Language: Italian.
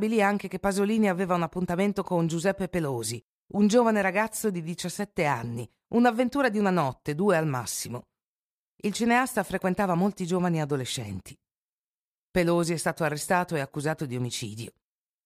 stabilì anche che Pasolini aveva un appuntamento con Giuseppe Pelosi, un giovane ragazzo di 17 anni, un'avventura di una notte, due al massimo. Il cineasta frequentava molti giovani adolescenti. Pelosi è stato arrestato e accusato di omicidio.